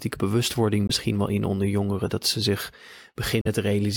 bewustwording misschien wel in onder jongeren? Dat ze zich beginnen te realiseren